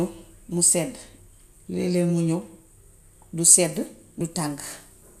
ñów mu sedd, lee-lee mu ñów du sedd du tàng,